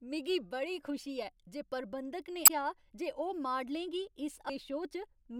मिगी बड़ी खुशी ऐ जे प्रबंधक ने आखेआ जे ओह् मॉडलें गी इस दे शो च